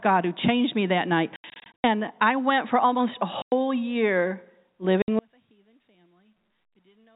God who changed me that night. And I went for almost a whole year living with a heathen family who didn't know